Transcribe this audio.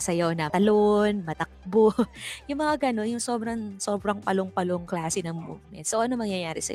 sayaw na matalon, matakbo, yung mga gano'n, yung sobrang, sobrang palong-palong klase ng movement. So, ano mangyayari